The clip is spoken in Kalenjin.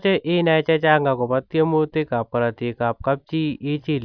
inai chechang akopoo tuemutik ap korotik ap kapchii ichiil